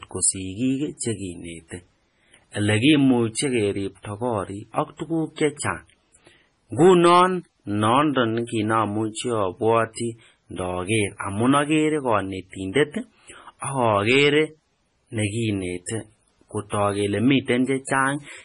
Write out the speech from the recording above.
ko sikik chekinete elekimuche keribto korik ak tuguk chechang ngunon mondo neamwae cheabwati maker amun agere kanetishet agagere nekineten Kotak Kole miten chechang